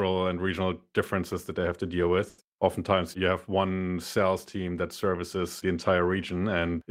and regional differences that they have to deal with. Oftentimes, you have one sales team that services the entire region. And